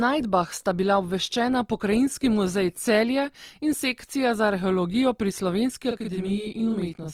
najdbah sta bila obveščena Pokrajinski muzej Celje in Sekcija za arheologijo pri Slovenski akademiji in umetnosti.